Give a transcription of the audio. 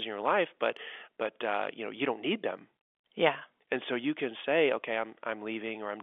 in your life, but but uh, you know you don't need them. Yeah. And so you can say, okay, I'm I'm leaving, or I'm